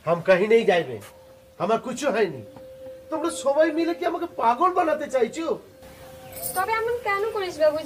हम কাহি নেই जाएंगे আমার কিছু হয়নি তোমরা সবাই মিলে কি আমাকে পাগল বানাতে চাইছো তবে এমন কেন করিস বাবুজি